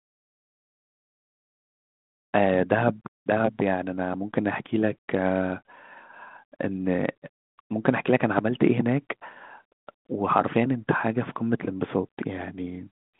آه دهب دهب يعني انا ممكن احكي لك آه ان ممكن احكي لك انا عملت ايه هناك وحرفيا انت حاجة في قمة الانبساط يعني